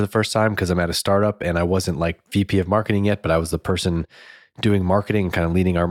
the first time because I'm at a startup and I wasn't like VP of marketing yet, but I was the person doing marketing, kind of leading our